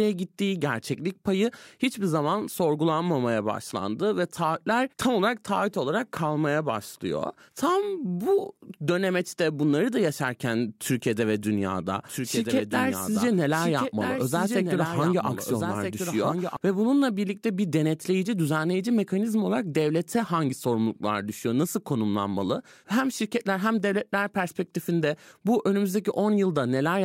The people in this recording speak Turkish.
gittiği gerçeklik payı hiçbir zaman sorgulanmamaya başlandı ve taahhütler tam olarak taahhüt olarak kalmaya başlıyor. Tam bu dönemeçte bunları da yaşarken Türkiye'de ve dünyada şirketler sizce neler yapmalı? Özel sektöre hangi aksiyonlar düşüyor? Ve bununla birlikte bir denetleyici, düzenleyici mekanizma olarak devlete hangi sorumluluklar düşüyor? Nasıl konumlanmalı? Hem şirketler hem devletler perspektifinde bu önümüzdeki 10 yılda neler